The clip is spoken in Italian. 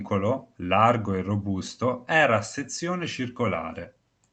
peduncolo, largo e robusto, era a sezione circolare.